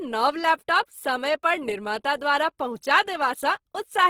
नव लैपटॉप समय पर निर्माता द्वारा पहुँचा देबासँ उत्साहित